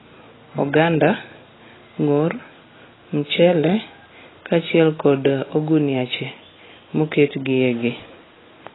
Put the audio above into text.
oganda, ng'or, mchele kaachiel kod oguniache moketgiegi.